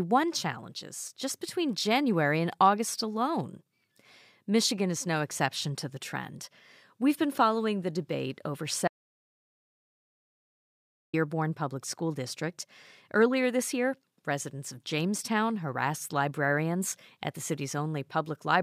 challenges just between January and August alone. Michigan is no exception to the trend. We've been following the debate over seven Dearborn Public School District. Earlier this year, Residents of Jamestown harassed librarians at the city's only public